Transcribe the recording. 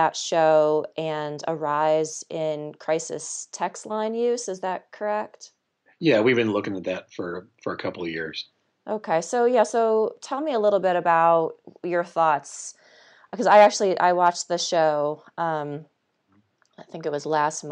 show and a rise in crisis text line use. Is that correct? Yeah, we've been looking at that for, for a couple of years. Okay, so yeah, so tell me a little bit about your thoughts, because I actually I watched the show. Um, I think it was last